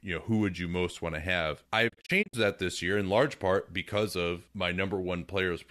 you know, who would you most want to have? I've changed that this year in large part because of my number one player's